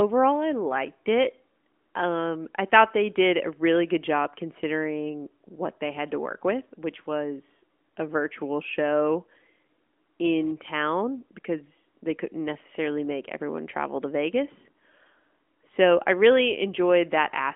Overall, I liked it. Um, I thought they did a really good job considering what they had to work with, which was a virtual show in town because they couldn't necessarily make everyone travel to Vegas. So I really enjoyed that